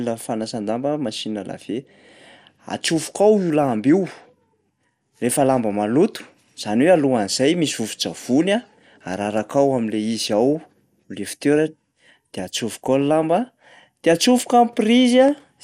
milina fanasan-damba, machine à laver. Atsofoka ao io lamba io, rehefa lamba maloto zany hoe alohan'zay misy vovo-tsavony a araraka ao am'lay izy ao, le fitoerany, de atsofoka ao ny lamba de atsofoka ny prizy a